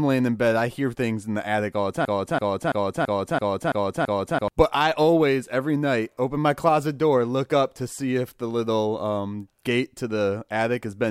laying in bed, I hear things in the attic all the time. But I always, every night, open my closet door, look up to see if the little um, gate to the attic has been